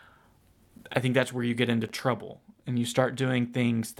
I think that's where you get into trouble and you start doing things